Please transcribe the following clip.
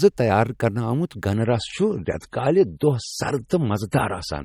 تیار کرنہٕ آمُت گنہٕ رس چُھ ریتہٕ کالہِ دۄہ سرد تہٕ مزٕ دار آسان۔